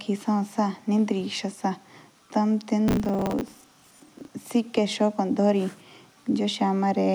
खिसा ए। सा ते टेंडी आमे सी चीज़ शकु धरे जो